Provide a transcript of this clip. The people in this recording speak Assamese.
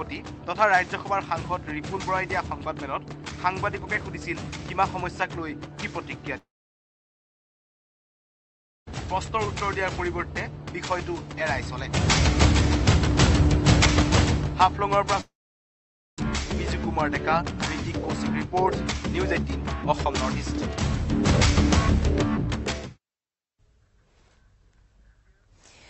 তথা ৰাজ্যসভাৰ সাংসদ ৰিপুণ বৰাই দিয়া সংবাদমেলত সাংবাদিককে সুধিছিল সীমা সমস্যাক লৈ কি প্ৰতিক্ৰিয়া প্ৰশ্নৰ উত্তৰ দিয়াৰ পৰিৱৰ্তে বিষয়টো এৰাই চলে হাফলঙৰ পৰা Biju Kumar Deka Hritik Kaushik report news eighteen Assam north east